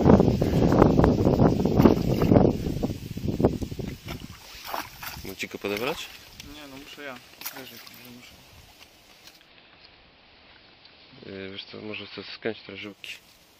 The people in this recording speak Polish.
Mam ci go podebrać? Nie, no muszę ja. Wiesz, że muszę. Yy, wiesz co, może chcę skręcić te żyłki.